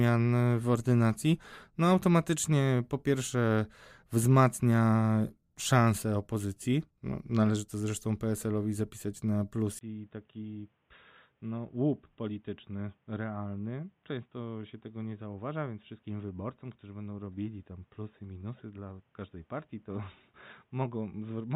zmian w ordynacji, no automatycznie po pierwsze wzmacnia szanse opozycji. No, należy to zresztą PSL-owi zapisać na plus i taki no, łup polityczny, realny. Często się tego nie zauważa, więc wszystkim wyborcom, którzy będą robili tam plusy, minusy dla każdej partii, to mogą,